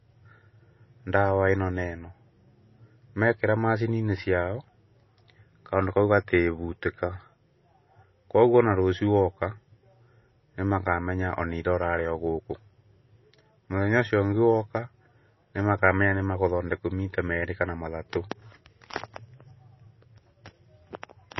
ndawa ĩno na ĩno ,mekĩra macininĩ ciao, kaũndũ kao gatĩngĩbutĩka ,kwoguo ona rũcio woka nĩmakamenya ona ira ũrarĩ ogũkũ, mũthenya ũcio ũngĩ woka nĩmakamenya nĩmakũthondeku maita merĩ kana mathatũ.